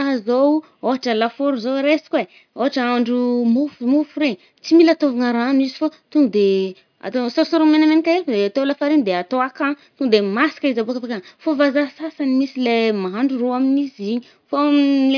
raha zao, ôhatra lafôro zao resiko e, ôhatra ahandro mofo-mofo regny, tsy mila atôvigna rano izy fô to nde atô saro-saromagna matetika de atô la farine de atô akà. To nde masaka avôka avàkagny. Fô vazahha sasany misy le mahandro rô amin’izy igny. Fô aminy le